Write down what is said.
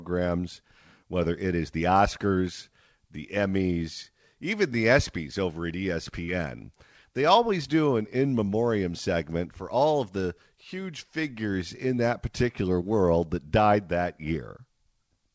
programs, whether it is the Oscars, the Emmys, even the ESPYs over at ESPN, they always do an in memoriam segment for all of the huge figures in that particular world that died that year